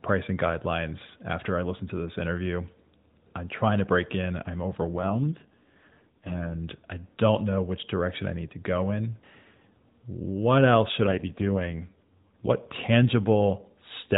pricing guidelines after I listen to this interview. I'm trying to break in, I'm overwhelmed, and I don't know which direction I need to go in. What else should I be doing? What tangible steps